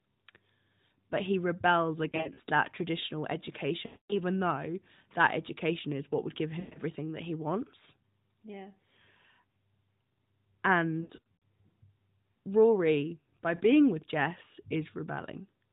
But he rebels against that traditional education, even though that education is what would give him everything that he wants. Yeah. And Rory, by being with Jess, is rebelling,